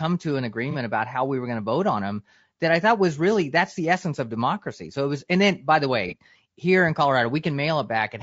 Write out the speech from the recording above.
come to an agreement about how we were going to vote on them that i thought was really that's the essence of democracy so it was and then by the way here in colorado we can mail it back it